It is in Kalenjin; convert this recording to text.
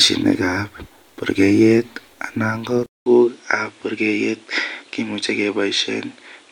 mashinigat purgeyet ana ko tuguk ab purgeiyet kimuche keboishen